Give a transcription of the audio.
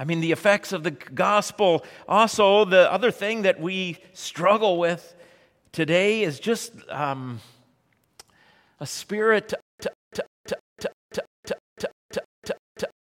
mean, the effects of the gospel. Also, the other thing that we struggle with today is just um, a spirit